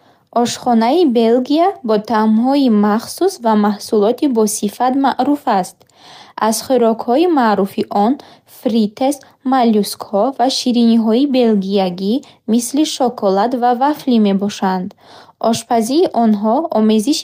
Ошхонаи Белгия бо таъмҳои махсус ва маҳсулоти босифат маъруф аст. Аз хӯрокҳои маъруфи он фритес, моллюскҳо ва шириниҳои белгиягӣ, мисли шоколад ва вафли мебошанд. Ошпазии онҳо омезиши